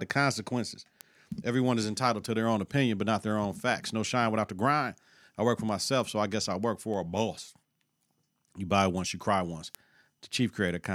the consequences. Everyone is entitled to their own opinion, but not their own facts. No shine without the grind. I work for myself, so I guess I work for a boss. You buy once, you cry once. The chief creator